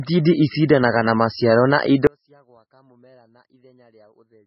itindiĩ icindanaga na maciaro na indo